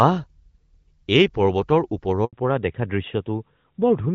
ৱাহ! এই পৰ্বতৰ ওপৰৰ পৰা দেখা দৃশ্যটো বৰ